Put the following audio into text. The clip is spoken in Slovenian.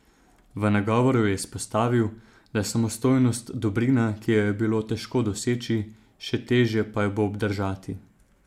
V nagovoru je izpostavil, da je samostojnost dobrina, ki jo je bilo težko doseči, še težje pa jo bo obdržati.